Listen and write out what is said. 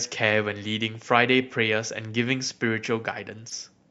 care when leading Friday prayers and giving spiritual guidance